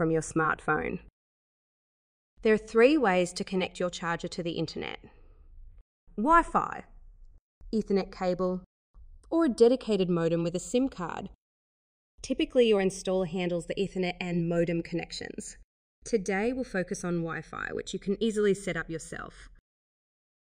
your smartphone. There are three ways to connect your charger to the internet Wi Fi, Ethernet cable, or a dedicated modem with a SIM card. Typically, your installer handles the Ethernet and modem connections. Today, we'll focus on Wi Fi, which you can easily set up yourself.